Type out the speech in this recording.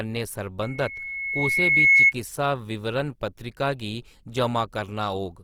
कन्नै सरबंधत कुसै बी चकित्सा विवरण-पत्रिका गी जमा करना होग।